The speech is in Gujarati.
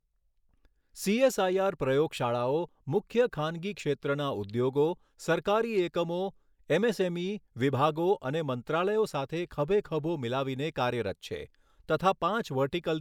સીએસઆઇઆર પ્રયોગશાળાઓ મુખ્ય ખાનગી ક્ષેત્રનાં ઉદ્યોગો, સરકારી એકમો, એમએસએમઈ વિભાગો અને મંત્રાલયો સાથે ખભેખભો મિલાવીને કાર્યરત છે તથા પાંચ વર્ટિકલની